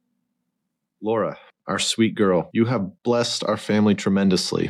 Laura our sweet girl, you have blessed our family tremendously,